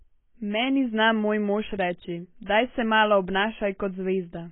Meni zna moj mož reči: "Daj se malo obnašaj kot zvezda".